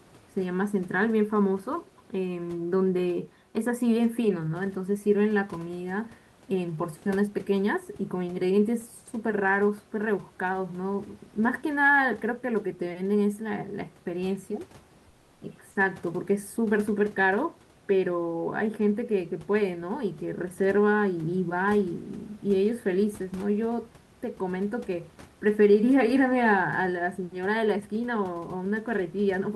se llama Central, bien famoso, em, donde es así bien fino, ¿no? Entonces sirven la comida en porciones pequeñas y con ingredientes súper raros, súper rebuscados, ¿no? Más que nada, creo que lo que te venden es la, la experiencia. Exacto, porque es súper, súper caro, pero hay gente que, que puede, ¿no? Y que reserva y, y va y, y ellos felices, ¿no? Yo te comento que preferiría irme a, a la señora de la esquina o a una carretilla, ¿no?